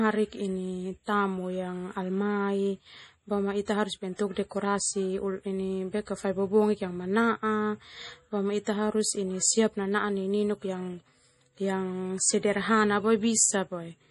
tamu boma harus siap nanaa niniuk yang sederhana boma bentuk dekorasi